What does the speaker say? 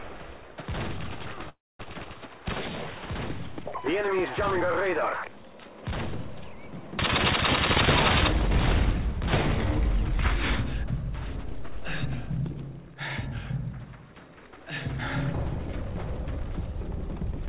jamming our radar.